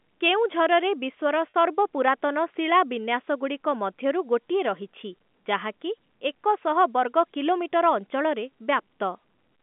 କେଉଁଝରରେ ବିଶ୍ୱର ସର୍ବପୁରାତନ ଶିଳା ବିନ୍ୟାସଗୁଡ଼ିକ ମଧ୍ୟରୁ ଗୋଟିଏ ରହିଛି, ଯାହାକି ଏକ ଶହ ବର୍ଗକିଲୋମିଟର ଅଞ୍ଚଳରେ ବ୍ୟାପ୍ତ ।